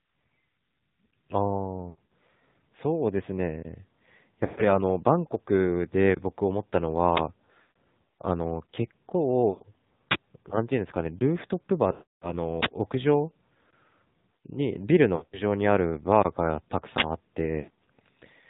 ああ、そうですね。やあの、バンコクで僕思ったのは、あの、結構、なんていうんですかね、ルーフトップバーの、屋上に、ビルの屋上にあるバーがたくさんあって、